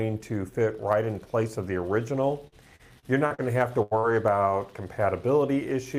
to fit right in place of the original you're not going to have to worry about compatibility issues